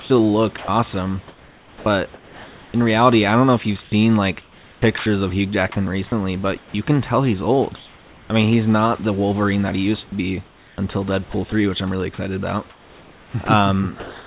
still look awesome. But in reality, I don't know if you've seen like pictures of Hugh Jackman recently, but you can tell he's old. I mean, he's not the Wolverine that he used to be until Deadpool 3, which I'm really excited about. Um,